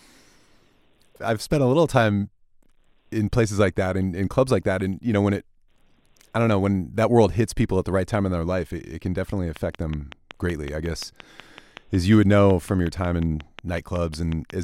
I've spent a little time in places like that and in, in clubs like that. And, you know, when it, I don't know, when that world hits people at the right time in their life, it, it can definitely affect them greatly, I guess, as you would know from your time in nightclubs and as